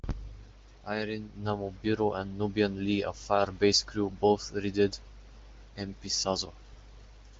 Iryn Namubiru and Nubian Lee of Fire Base Crew both re-did "Empisazo".